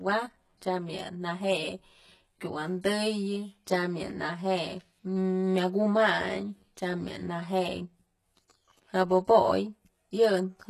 waj tyam yë naje'e kyëwi'indëyë tyam yë naje'e mya kumayn eyam yë naje'e myabëboy yë ëch